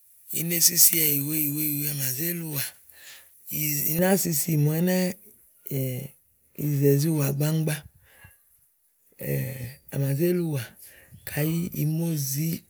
ine sisià ìyì wèe ìyìwèe ìyìwèe à mà zé li ùwà. ìi ̀i nàáa sisi ìmo ɛnɛ́ ìyìzà ìziwà gbaŋgba àmà zé li ùwà. kàyi ìmo zìi,